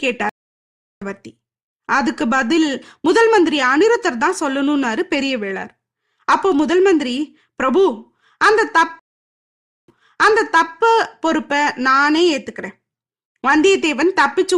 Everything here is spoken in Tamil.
கேட்டாரு சக்கரவர்த்தி அதுக்கு பதில் முதல் மந்திரி அனிருத்தர் தான் சொல்லணும்னாரு பெரிய வேளார் அப்போ முதல் மந்திரி பிரபு அந்த தப்ப பொறுப்பை நானே ஏத்துக்கிறேன் வந்தியத்தேவன் தப்பிச்சு